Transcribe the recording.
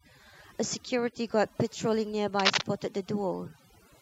a security guard patrolling nearby spotted the duo